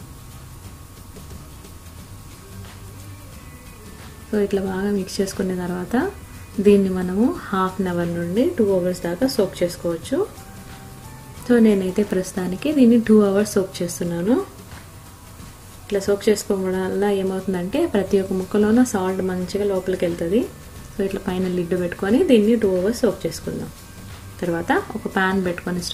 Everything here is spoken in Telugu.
సో ఇట్లా బాగా మిక్స్ చేసుకున్న తర్వాత దీన్ని మనము హాఫ్ అన్ అవర్ నుండి టూ అవర్స్ దాకా సోక్ చేసుకోవచ్చు సో నేనైతే ప్రస్తుతానికి దీన్ని టూ అవర్స్ సోక్ చేస్తున్నాను ఇట్లా సోక్ చేసుకోవడం వల్ల ఏమవుతుందంటే ప్రతి ఒక్క ముక్కలోనూ సాల్ట్ మంచిగా లోపలికి వెళ్తుంది సో ఇట్లా పైన లిడ్ పెట్టుకొని దీన్ని టూ అవర్స్ సోక్ చేసుకుందాం తర్వాత ఒక ప్యాన్ పెట్టుకొని